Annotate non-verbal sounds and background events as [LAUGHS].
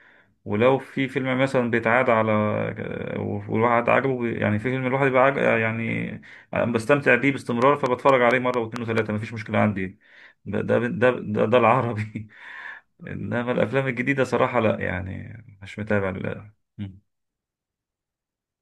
ولو في فيلم مثلا بيتعاد على والواحد عاجبه بي- يعني في فيلم الواحد بيبقى عاجب يعني بستمتع بيه باستمرار فبتفرج عليه مرة واتنين وتلاتة مفيش مشكلة عندي ده ده ده ده, ده العربي [LAUGHS] إنما الأفلام الجديدة صراحة لا يعني مش متابع للأسف